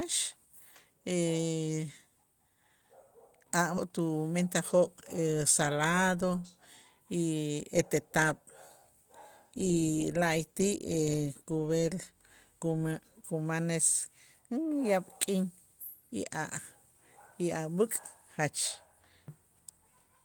b'a'ax a' tumentajoo' salado y etel taab' y la'ayti' kub'el kuma kumanes yaab' k'in y a' y a' b'äk' jach.